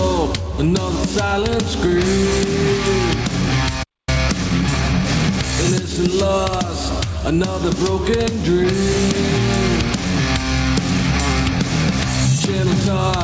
another silent scream. Innocent loss. another broken dream. Gentle touch